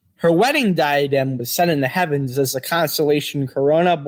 Her wedding diadem was set in the heavens as the constellation Corona